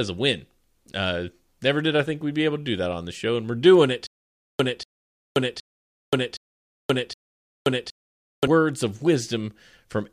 as a win. Uh, never did I think we'd be able to do that on the show, and we're doing it, words of wisdom from